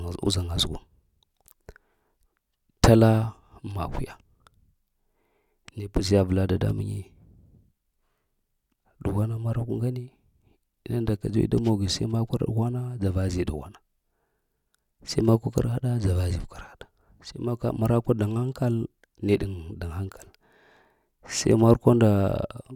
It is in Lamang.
uzaŋa zugun, tala makwu ya. Ne psi avla dadamuŋ yi. Ɗughwana marakw ŋane, innu nda kadzuwi da muni, sai marakwa ɗughwana dzara-dzi ɗughwana, seh makwa kərhaɗa dzavi-dzi kərhaɗa, seh marakwa nda hankal ne dəŋ nda hankal, seh marakwunda